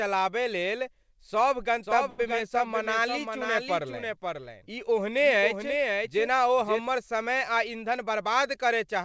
चलाबय लेल सभ गन्तव्यमेसँ मनाली चुनय पड़लनि? ई ओहने अछि जेना ओ हमर समय आ ईन्धन बर्बाद करय